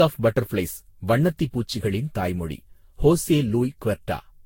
Of butterflies வண்ணத்திப்பூச்சிகளின் தாய்மொழி, Jose Luis Cuerda.